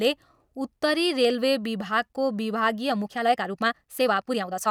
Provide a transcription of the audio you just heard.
उत्तरी रेलवे विभागको विभागीय मुख्यालयका रूपमा सेवा पुऱ्याउँदछ।